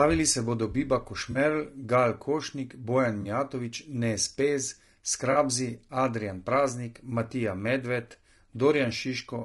se bodo Biba Košmerl, Gal Košnik, Bojan Mijatović, Nez Pez, Skrabzi, Adrijan Praznik, Matija Medved, Dorijan Šiško